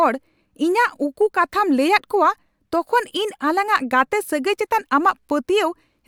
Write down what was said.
ᱦᱚᱲ ᱤᱧᱟᱹᱜ ᱩᱠᱩ ᱠᱟᱛᱦᱟᱢ ᱞᱟᱹᱭᱟᱫ ᱠᱚᱣᱟ ᱛᱚᱠᱷᱚᱱ ᱤᱧ ᱟᱞᱟᱝᱼᱟᱜ ᱜᱟᱛᱮᱼᱥᱟᱹᱜᱟᱹᱭ ᱪᱮᱛᱟᱱ ᱟᱢᱟᱜ ᱯᱟᱹᱛᱭᱟᱹᱣ